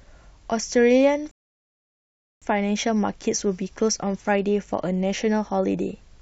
Australian financial markets will be closed on Friday for A national holiday